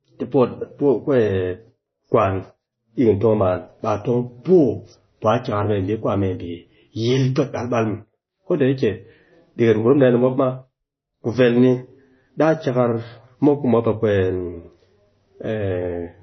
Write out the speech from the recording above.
tɨ kwan ɗikin pe man ɓe a tong buu ku kikar mee bii kwa mee bii yil pwet ɗang ɓe, ko da ya ke ɗikin gurom ɗee nimop ma, ku vel ni daa kikar mop ku mop